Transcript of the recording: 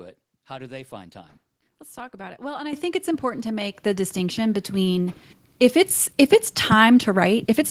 it? How do they find time? Let's talk about it. Well, and I think it's important to make the distinction between if it's if it's time to write, if it's